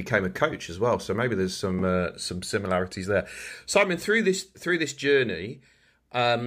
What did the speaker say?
became a coach as well. So maybe there's some uh, some similarities there. Simon, through this through this journey, um,